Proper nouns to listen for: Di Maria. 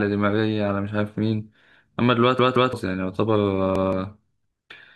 دي ماريا على مش عارف مين اما دلوقتي خلاص يعني يعتبر آه،